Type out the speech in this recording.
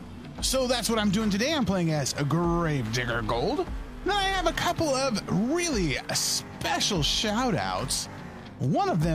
So that's what I'm doing today. I'm playing as Gravedigger Gold. Then I have a couple of really special shout outs. One of them